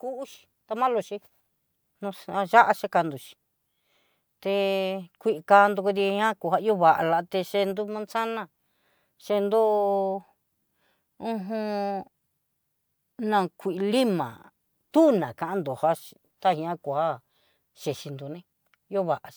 chikunxi tá malo xhí no ya'á xhi kandó xí té kuikandó kudí ñá kó ihú vala té chendú xana chendó uju nakui limá, tuna kandó jaxhí tá ña koá xhexhinró né nriova